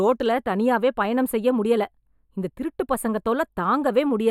ரோட்டுல தனியாவே பயணம் செய்ய முடியல. இந்த திருட்டுப் பசங்க தொல்ல தாங்கவே முடியல.